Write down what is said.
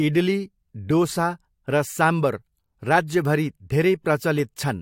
इडली, डोसा र साम्बर राज्यभरि धेरै प्रचलित छन्।